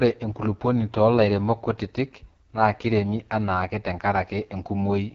ore enkulupuoni too lairemok kutitik naa kiremi anaake te nkarak enkumoi